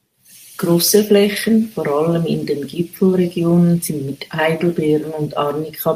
Große Flächen, vor allem in den Gipfelregionen, sind mit Heidelbeeren und Arnika